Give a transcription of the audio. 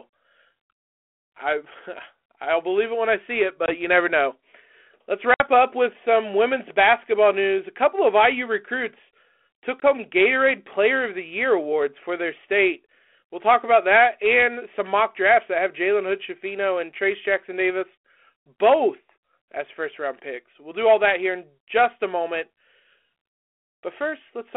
I I'll believe it when I see it, but you never know. Let's wrap up with some women's basketball news. A couple of IU recruits took home Gatorade Player of the Year awards for their state. We'll talk about that and some mock drafts that have Jalen Hood Schifino and Trayce Jackson Davis both as first round picks. We'll do all that here in just a moment. But first, let's